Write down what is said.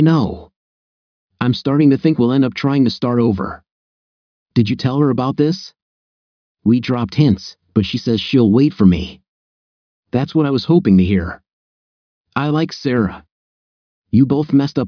know. I'm starting to think we'll end up trying to start over. Did you tell her about this? We dropped hints, but she says she'll wait for me. That's what I was hoping to hear. I like Sarah. You both messed up